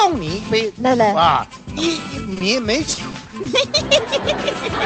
你一杯，来来啊，一米美酒，